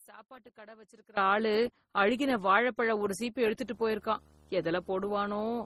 சாப்பாடுக் கட வச்சுருக்க ஆளு அழுகின வாழப்பழம் ஒரு சீப்பு எடுத்துட்டுப் போயிருக்கான், எதுல போடுவானோ.